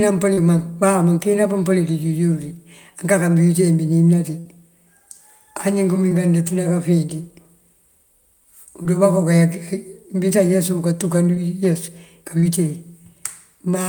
nampëli má mankëyëna pëmpëli ţí ijur ţí unkaka bí wíiţe bí nímëna ţí ambín túkëna kafíir ţí. Unk díndunkandun kayá këyá ka unbíinţe yës buka túkandin uyës kawíiţe. Má